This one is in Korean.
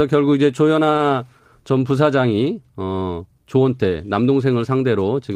결국 이제 조현아 전 부사장이, 어, 조원 때 남동생을 상대로 지금